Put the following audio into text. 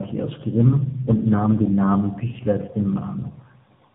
Matthias Grimm und nahm den Namen Pichler-Grimm an.